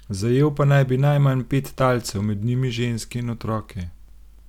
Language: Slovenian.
Zajel pa naj bi najmanj pet talcev, med njimi ženske in otroke.